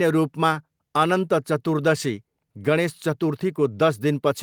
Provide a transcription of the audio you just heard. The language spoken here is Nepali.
रूपमा, अनन्त चतुर्दशी गणेश चतुर्थीको दस दिनपछि